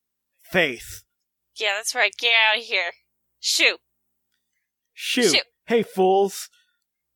Faith. Yeah, that's right. Get out of here. Shoot. Shoot. Shoot. Hey, fools.